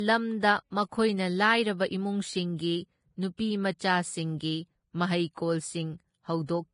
ꯂꯝꯗ ꯃꯈꯣꯢꯅ ꯂꯥꯢꯔꯕ ꯏꯃꯨꯡꯁꯤꯡꯒꯤ ꯅꯨꯄꯤꯃꯆꯥꯁꯤꯡꯒꯤ ꯃꯍꯩꯀꯣꯜꯁꯤꯡ ꯍꯧꯗꯣꯛꯈꯤ꯫